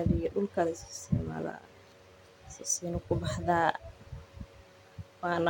mala